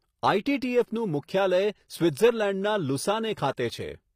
આઇ.ટી.ટી.એફનું મુખ્યાલય સ્વિટ્ઝર્લેન્ડના લુસાને ખાતે છે.